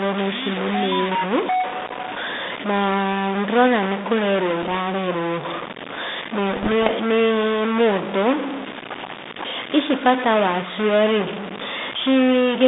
ici nĩ igunyũ, na nĩndĩrona nĩkũrerwo irarerwo nĩ nĩ nĩ mũndũ, ici bata wacio rĩ, ci